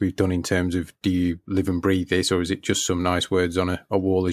we've done in terms of do you live and breathe this, or is it just some nice words on a, a wall as